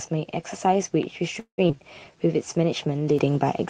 may exercise wage restraint with its management leading by